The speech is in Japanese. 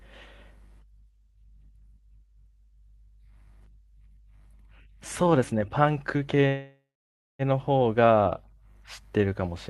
そうですね、パンク系の方が知ってるかもし